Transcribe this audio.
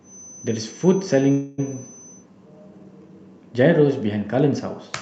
there is a food selling Gyros behind Cullen's house